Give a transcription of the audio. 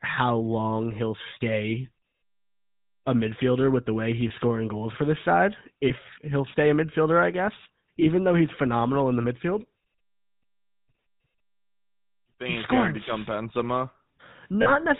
how long he'll stay a midfielder with the way he's scoring goals for this side. If he'll stay a midfielder, I guess, even though he's phenomenal in the midfield. You think he's, going to become Benzema? Not